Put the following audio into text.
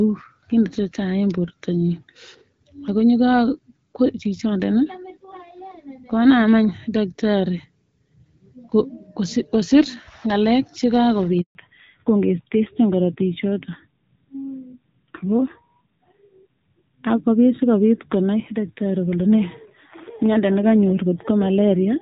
AK kit netesetai en bortanyin akoyekakwa chichiton konam eny takitari kosir ngalek chekakobit akongetesten korotik chondet akobit konai daktari Kole ne miando nikanyor kot ko malaria